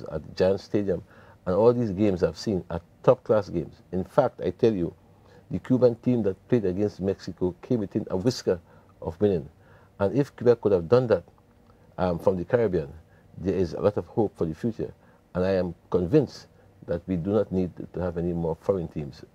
at Giant Stadium, and all these games I've seen are top-class games. In fact, I tell you, the Cuban team that played against Mexico came within a whisker of winning. And if Cuba could have done that um, from the Caribbean, there is a lot of hope for the future. And I am convinced that we do not need to have any more foreign teams